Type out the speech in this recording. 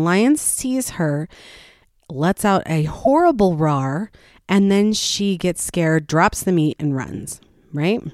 lion sees her, lets out a horrible roar, and then she gets scared, drops the meat, and runs, right?